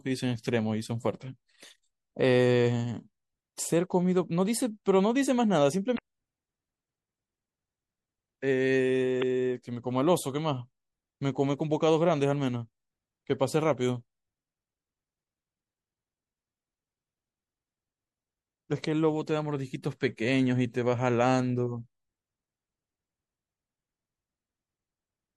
que dicen extremo y son fuertes. Eh, ser comido. No dice, pero no dice más nada, simplemente Eh, que me coma el oso, ¿qué más? Me come con bocados grandes al menos. Que pase rápido. Es que el lobo te da mordisquitos pequeños y te va jalando.